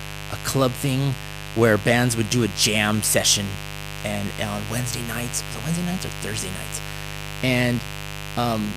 a club thing where bands would do a jam session, and on Wednesday nights was it Wednesday nights or Thursday nights, and um,